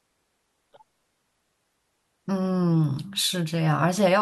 嗯，是这样，而且要